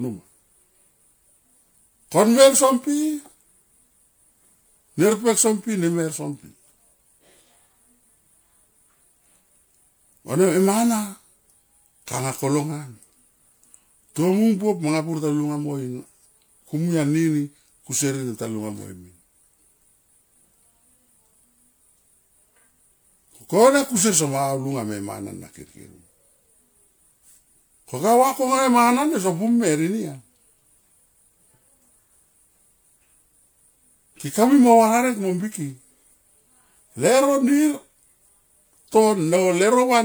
ma. Kon mer son pi ner pek son pi nemer son pi va e mana kanga kolonga na tomung buop manga pur ta lunga moi kumui anini kusier eni ta lunga moi. Ko kone kuse soma lunga me mena na kirkir ko ga va konga e mana ni sompu mer eni ma ke ka mui mo vara rek mo mbike leuro nir ton ne leuro van